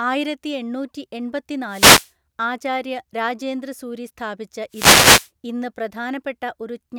ആയിരത്തിഎണ്ണൂറ്റിഎണ്‍പത്തിനാലില്‍ ആചാര്യ രാജേന്ദ്രസൂരി സ്ഥാപിച്ച ഇത് ഇന്ന് പ്രധാനപ്പെട്ട ഒരു